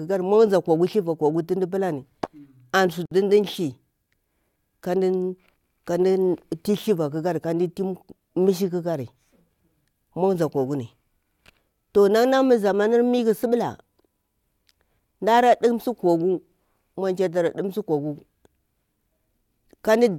monza kogu thiva kogu to mji pilani ansu tu mda thi ka mda ti thiva ƙakari, misha ƙakari monza koguni nanna mu zamanir mi ƙa siɓula mda ara ɗimsi kogu monci ara ɗimsi kogu kamda